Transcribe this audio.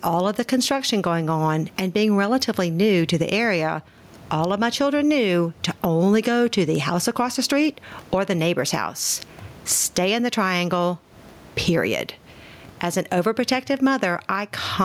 all of the construction going on and being relatively new to the area, all of my children knew to only go to the house across the street or the neighbor's house. Stay in the triangle, period. As an overprotective mother, I